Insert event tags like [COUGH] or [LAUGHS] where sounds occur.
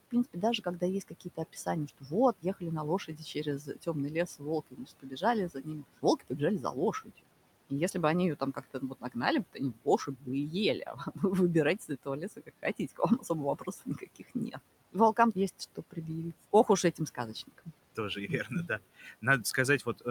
В принципе, даже когда есть какие-то описания, что вот, ехали на лошади через темный лес, волки, значит, побежали за ними. Волки побежали за лошадью. И если бы они ее там как-то вот нагнали, то они лошадь бы и ели. [LAUGHS] выбирайте из этого леса как хотите, к вам особо вопросов никаких нет. Волкам есть что предъявить. Ох уж этим сказочникам. Тоже [LAUGHS] верно, да. Надо сказать, вот э, для